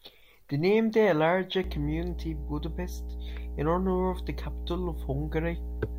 They named their larger community Budapest in honor of the capital of Hungary.